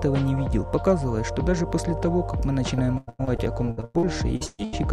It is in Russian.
этого не видел, показывая, что даже после того, как мы начинаем узнавать о ком-то больше, есть вещи,